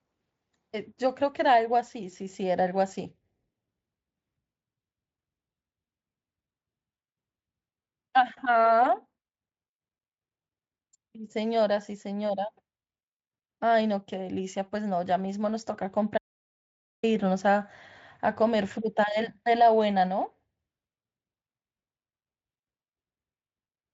eh, yo creo que era algo así, sí, sí, era algo así. Ajá. Sí, señora, sí, señora. Ay, no, qué delicia. Pues no, ya mismo nos toca comprar irnos a, a comer fruta de, de la buena, ¿no?